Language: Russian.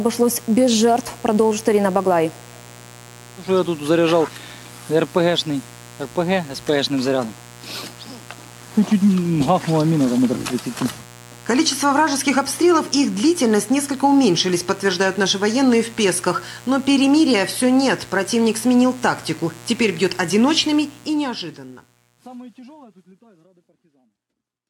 обошлось без жертв, продолжит Ирина Баглай. Что я тут заряжал РПГшный, РПГ СПГшным зарядом. Чуть-чуть гахнула мина там метров 30. Количество вражеских обстрелов и их длительность несколько уменьшились, подтверждают наши военные в Песках. Но перемирия все нет. Противник сменил тактику. Теперь бьет одиночными и неожиданно. Самое тяжелое тут летают рады партизаны.